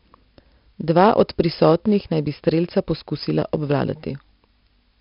Dva od prisotnih naj bi strelca poskusila obvladati.